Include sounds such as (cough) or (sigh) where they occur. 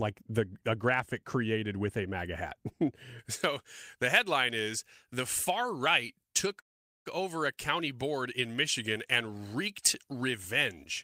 like the a graphic created with a MAGA hat. (laughs) so the headline is the far right took over a county board in Michigan and wreaked revenge.